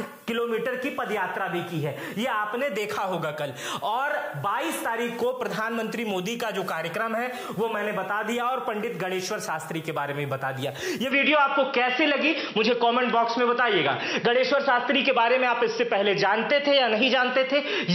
kilometre की पदयात्रा भी की है ये आपने देखा होगा कल और 22 तारीख को प्रधानमंत्री मोदी का जो कार्यक्रम है वो मैंने बता दिया और पंडित गणेश्वर शास्त्री के बारे में बता दिया ये वीडियो आपको कैसे लगी मुझे कमेंट बॉक्स में बताइएगा गणेश्वर शास्त्री के बारे में आप इससे पहले जानते थे या नहीं जानते थे